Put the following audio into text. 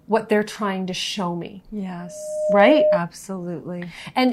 what they're trying to show me. Yes. Right? Absolutely. And